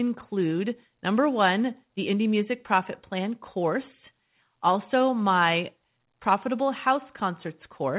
include number one, the Indie Music Profit Plan course also my Profitable House Concerts course.